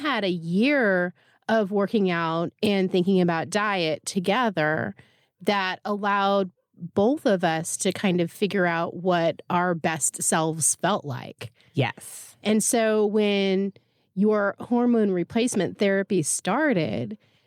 had a year of working out and thinking about diet together that allowed both of us to kind of figure out what our best selves felt like. Yes. And so when your hormone replacement therapy started,